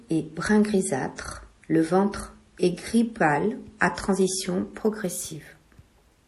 est brun grisâtre, le ventre est gris pâle, à transition progressive.